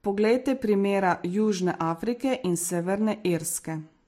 Poglejte primera Južne Afrike in Severne Irske.